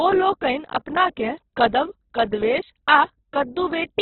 ओलोकनि अपनाकेँ कदव, कदवेश, आ कदुवेट्टी